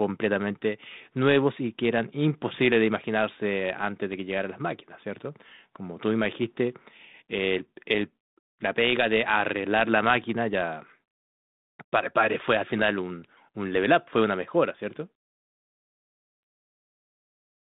completamente nuevos y que eran imposibles de imaginarse antes de que llegaran las máquinas, ¿cierto? Como tú me dijiste, el, el- la pega de arreglar la máquina ya para Padre fue al final un, un level up, fue una mejora, ¿cierto?